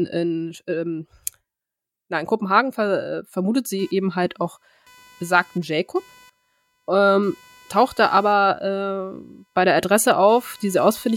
in, ähm, na, in Kopenhagen ver äh, vermutet sie eben halt auch besagten Jacob. Ähm, taucht da aber äh, bei der Adresse auf, die sie ausfindig